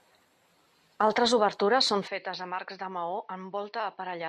Altres obertures són fetes amb arcs de maó amb volta aparellada.